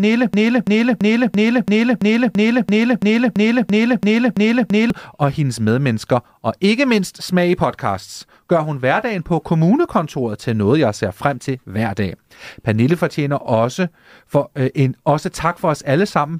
Pernille. og hendes medmennesker, og ikke mindst smag i podcasts. Gør hun hverdagen på kommunekontoret til noget, jeg ser frem til hver dag. Pernille fortjener også, for, øh, en, også tak for os alle sammen,